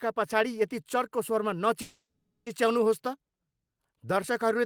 पछाडि यति चर्को स्वरमा नचिच्याउनुहोस् त। दर्शकहरूले